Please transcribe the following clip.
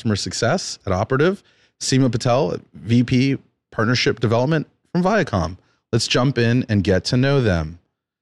Success at Operative, Seema Patel, VP Partnership Development from Viacom. Let's jump in and get to know them.